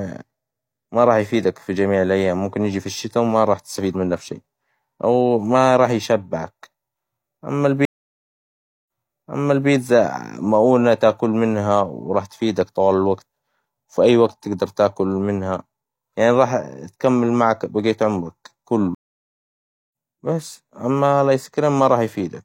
ما راح يفيدك في جميع الأيام، ممكن يجي في الشتا وما راح تستفيد منه في شي، أو ما راح يشبعك، أما البيتزا، مؤونة تاككل منها وراح تفيدك طوال الوقت، وفي أي وقت تقدر تاكل منها، يعني راح تكمل معك بقيت عمرك كله، بس، أما الآيس كريم ما راح يفيدك.